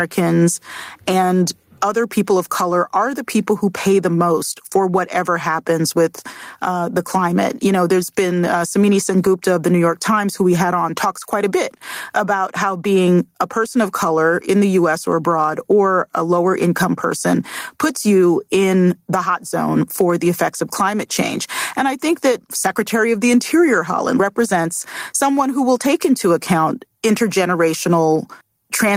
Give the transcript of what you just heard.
Americans and other people of color are the people who pay the most for whatever happens with uh, the climate. You know, there's been uh, Somini Sengupta of the New York Times, who we had on, talks quite a bit about how being a person of color in the US or abroad or a lower income person puts you in the hot zone for the effects of climate change. And I think that Secretary of the Interior Haaland represents someone who will take into account intergenerational